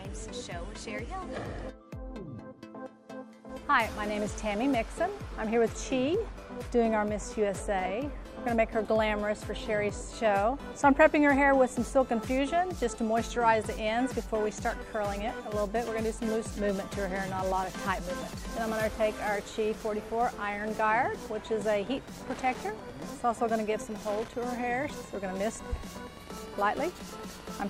show with Sherri Hill. Hi, my name is Tammy Mixon. I'm here with Chi, doing our Miss USA. We're gonna make her glamorous for Sherri's show. So I'm prepping her hair with some Silk Infusion just to moisturize the ends before we start curling it a little bit. We're gonna do some loose movement to her hair, not a lot of tight movement. Then I'm gonna take our Chi 44 Iron Guard, which is a heat protector. It's also gonna give some hold to her hair. So we're gonna mist lightly. I'm